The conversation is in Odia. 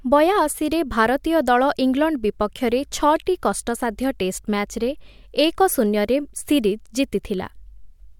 - ବୟାଅଶୀରେ ଭାରତୀୟ ଦଳ ଇଂଲଣ୍ଡ ବିପକ୍ଷରେ ଛଅଟି କଷ୍ଟସାଧ୍ୟ ଟେଷ୍ଟ ମ୍ୟାଚ୍‌ରେ ଏକ ଶୁନ୍ୟରେ ସିରିଜ୍ ଜିତିଥିଲା ।